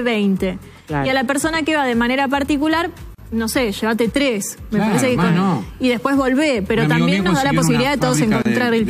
20. Y a la persona que va de manera particular, no sé, llévate tres. Me parece que Y después volvé, pero también nos da la posibilidad de todos encontrar el